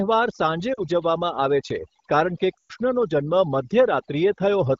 તહેવાર સાંજે ઉજવવામાં આવે છે કારણ કે કૃષ્ણનો જન્મ મધ્યરાત્રિએ થયો